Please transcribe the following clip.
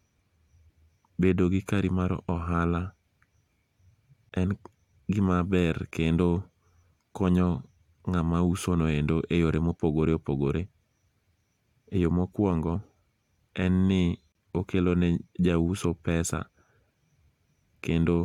Bedo gi kari mar ohala en gima ber kendo konyo ng'ama usonoendo eyore mopogore opogore. Eyo mokuongo en ni okelo ne jauso pesa kendo